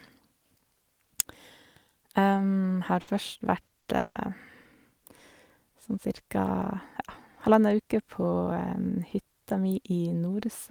Har først vært sånn cirka, ja, halvanna uke på hytta mi i Nord-Sverige.